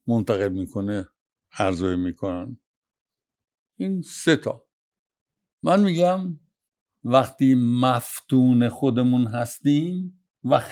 منتقل میکنه ارزوی میکنن این سه تا من میگم وقتی مفتون خودمون هستیم و